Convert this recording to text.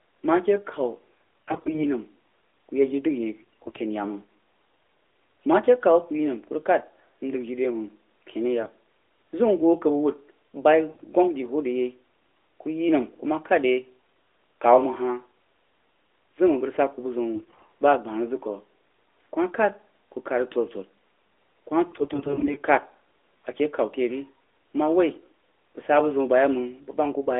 ma keh kawu a vu yi nəm ku yak jri dəgi yei ku ya məng, ma keh kawu aku yi nəm ku rig fad mdəg jiri yaiməng ku ken rig yak ziun wu akabba wud bayi gom di huo re ywi ku yi nəm ma khad re yei kawu məng hah zim a bəg rig sa ku bəg-zu ba gbah rig zəg kuh ku ma khad ku khad rig rig tud-tud, kuma tud-tud-tud nbai khad a ke kawo keh ri nma woi bək sa bəg-ziu bayeiməng, bək bang ka